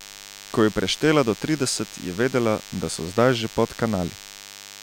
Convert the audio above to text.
Ko je preštela do trideset, je vedela, da so zdaj že pod kanali.